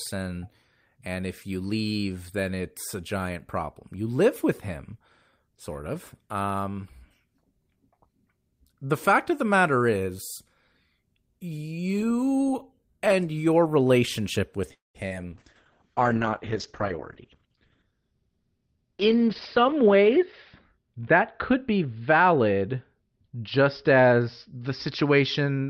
person and if you leave then it's a giant problem you live with him sort of um, the fact of the matter is you and your relationship with him are not his priority in some ways that could be valid just as the situation